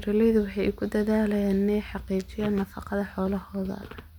Beeraleydu waxay ku dadaalaan inay xaqiijiyaan nafaqada xoolahooda.